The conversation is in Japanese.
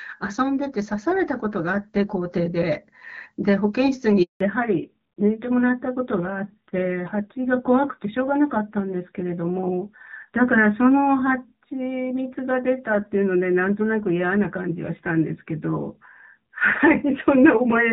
遊んでて刺されたことがあって、校庭で。で、保健室にて針抜いてもらったことがあって、蜂が怖くてしょうがなかったんですけれども、だからその蜂蜜が出たっていうので、なんとなく嫌な感じはしたんですけど、はい、そんな思い